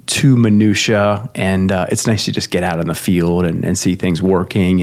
too minutia and uh, it's nice to just get out in the field and, and see things working